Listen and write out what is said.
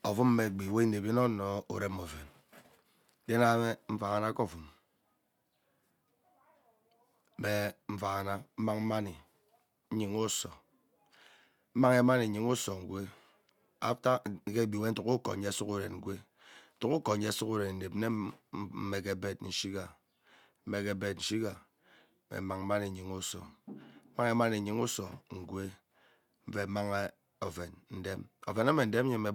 Ovun me egbi we inevi mme onoo urem oven, rere nvana ghee ovum mmee mang mani nyeha uso mmaghi mani nyigha uso ngwee after ke egbi we nduk uko uye sughura inep mme mm mme ghee bed ishiga num ghee bed ishiga mme nmang mani nyigha uso mmanihi man nyigha uso ngwee nve mmanghee oven uren oveneme nrem nye mme